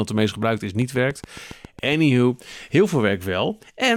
de meest gebruikt is, niet werkt. Anywho, heel veel werkt wel. En,